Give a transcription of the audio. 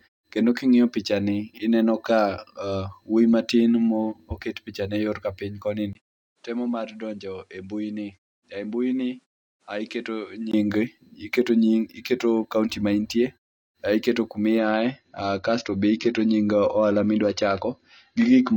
kendo king'iyo pichani ineno ka wuoyi matin moket pichane yor kapiny koni ni, temo mar donjo e mbui ni. Embuini ae iketo nyingi, iketo nying iketo kaonti ma intie kae iketo kuma iaye kaeto be iketo nying ohala ma idwa chako gi gik